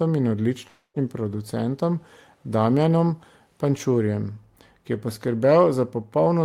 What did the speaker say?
in odličnim producentom Damjanom Pančurjem, ki je poskrbel za popolno